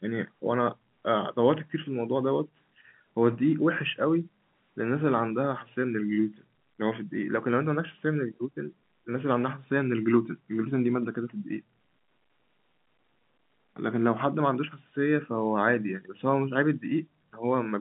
يعني وانا آه دورت كتير في الموضوع دوت هو الدقيق وحش قوي للناس اللي عندها حساسيه من الجلوتين اللي هو في الدقيق لكن لو انت ما عندكش حساسيه من الجلوتين الناس اللي عندها حساسيه من الجلوتين الجلوتين دي ماده كده في الدقيق لكن لو حد ما عندوش حساسية فهو عادي يعني بس هو مش عيب الدقيق إن هو ما